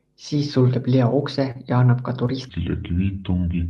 Siis sulgeb Leo ukse ja annab ka turistile kviitungi,